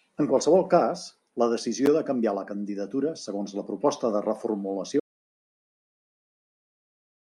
En qualsevol cas la decisió de canviar la candidatura segons la proposta de reformulació